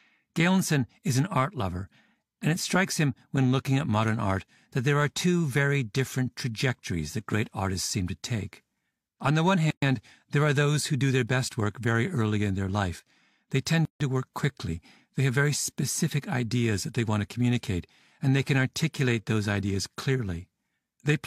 Galenson is an art lover, and it strikes him when looking at modern art that there are two very different trajectories that great artists seem to take. On the one hand, there are those who do their best work very early in their life. They tend to work quickly, they have very specific ideas that they want to communicate, and they can articulate those ideas clearly. They